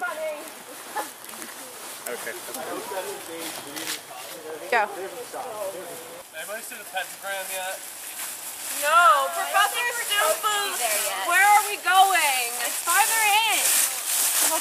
bunny. okay. Go. Anybody seen the pentagram yet? No, uh, Professor Stoops. Where are we going? It's farther in.